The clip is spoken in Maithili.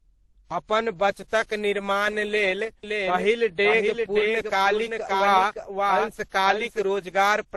अपन बचतक निर्माण लेल पहिल डेग पूर्णकालिक वा अंशकालिक रोजगार